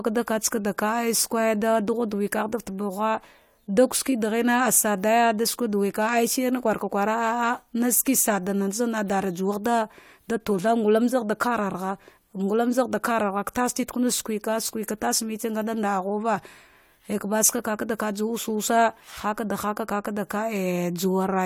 kada katsa kulta dafata buha dahine da suka da wuka aya shirna kurka kwara naske sadana zanna'a glarjuwa da tugha ngu in zahda kagrahgha, ngamul zahda kararagh ka tastitegue nada sukeka sakewka tasmetsu ngada nda ah kuwa, ekbasaka kaju svusuwwa kakada ka ah wusu wasa haka da haka ajuwa